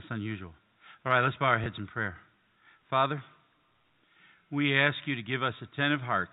unusual. All right, let's bow our heads in prayer. Father, we ask you to give us attentive hearts